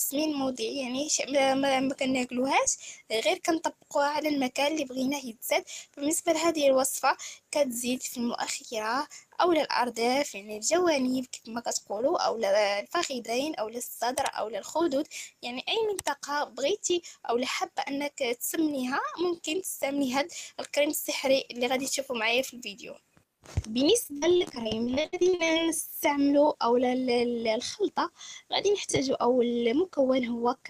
للتسمين الموضعي يعني ما كناكلوهاش غير كنطبقوها على المكان اللي بغيناه يتزاد بالنسبة لهذه الوصفة كتزيد في المؤخرة او للارداف يعني الجوانب كما كتقولوا او الفخذين او للصدر او للخدود يعني يعني اي منطقه بغيتي او حابه انك تسمنيها ممكن تستعملي هاد الكريم السحري اللي غادي تشوفوا معايا في الفيديو بالنسبه للكريم اللي غادي نستعملو او الخلطه غادي نحتاجو اول مكون هو